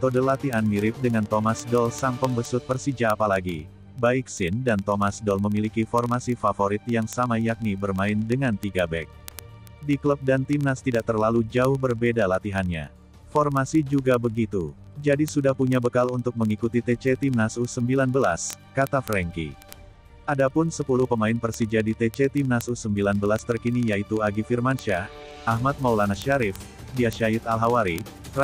metode latihan mirip dengan Thomas Doll sang pembesut Persija apalagi. Baik Sin dan Thomas Doll memiliki formasi favorit yang sama yakni bermain dengan 3 back. Di klub dan timnas tidak terlalu jauh berbeda latihannya. Formasi juga begitu. Jadi sudah punya bekal untuk mengikuti TC Timnas U19, kata Franky. Adapun 10 pemain Persija di TC Timnas U19 terkini yaitu Agi Firmansyah, Ahmad Maulana Syarif, Dia Syahid Al-Hawari,